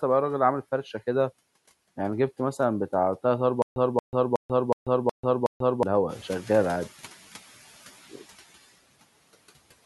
بقى راجل عامل فرشه كده يعني جبت مثلا بتاع تلات اربع الهوا شغال عادي